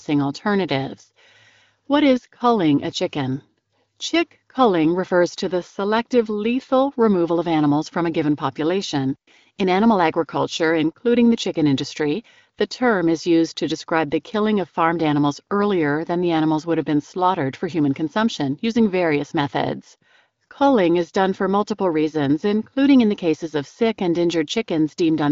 alternatives. What is culling a chicken? Chick culling refers to the selective lethal removal of animals from a given population. In animal agriculture, including the chicken industry, the term is used to describe the killing of farmed animals earlier than the animals would have been slaughtered for human consumption using various methods. Culling is done for multiple reasons, including in the cases of sick and injured chickens deemed